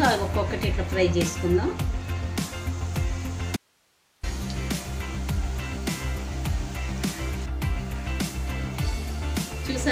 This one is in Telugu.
అవి ఒక్కొక్కటి ఇట్లా ఫ్రై చేసుకుందాం